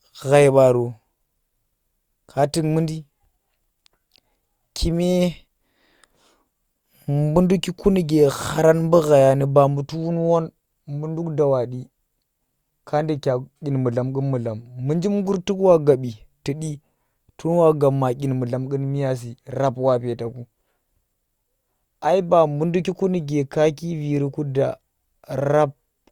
ghai baaro ka tuk mundi kume mbuu ndukiku nuke kharan mbuu ghaiya ni ba mbuu tun won nduk da wa ɗi̱ ka duk ndik dying mulam dgum mulam buu njim ngur tuk wa gabi tuk tun wa gab ma dyin mulamgum maasi rap wa peetaku ai ba buu ndukiku nuke ka peetaki ma yirku da rap,